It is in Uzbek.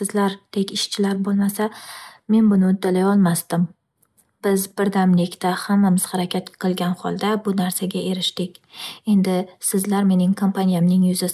sizlardek ishchilar bo'lmasa, men buni uddalay olmasdim. Biz birdamlikda, hammamiz harakat qilgan holda bu narsaga erishdik. Endi sizlar mening kompaniyamning